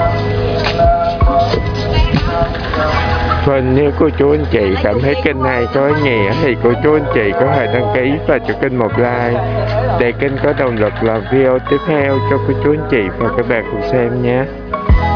kênh nhé cô chú anh chị cảm thấy kênh này có nghĩa thì cô chú anh chị có thể đăng ký và cho kênh một like để kênh có động lực làm video tiếp theo cho cô chú anh chị và các bạn cùng xem nhé